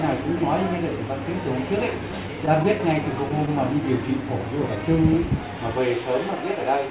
nào cũng nói như vậy bác sĩ từ trước ấy ra biết ngay từ hôm mà đi điều trị phổi của bà tư mà về sớm mà biết ở đây